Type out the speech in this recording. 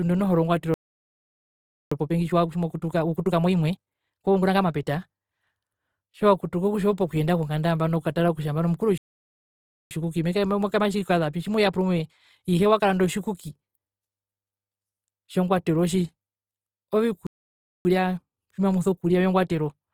ndo noho rongwatero popengi tjimokutuka ukutuka moimwe koungura nga mapeta tjiwakutuka okutja opokuyenda konganda nambano okutara kutja nambo otjikuki matjikazapi tjimoya porumwe ihe wakaranda otjikuki tjongwatero tji ovikuria mbimamuso kuria vyo ngwatero